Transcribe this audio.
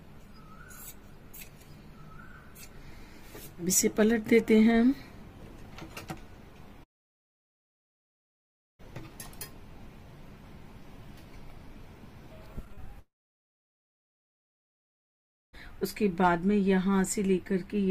अब इसे पलट देते हैं उसके बाद में यहाँ से लेकर के